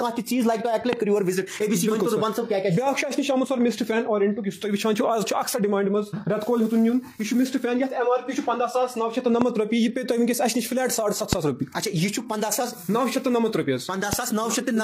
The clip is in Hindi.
कह चीज लगे तुम अकल करो विजिट ब्यास मिस्ट फैन और इंटुक आज अक्सर डिमांड मज रत कोल हूँ नुन यह मिस्ट फैन ये एम आर पी पंद्रह सास नौ शत नमत रुपये यह पे तुम वैसे अस नश फ्लैट साढ़े सत सौ रुपये अच्छा यह पंद सास नौ शत नमत रुपये पंद सास नौ शत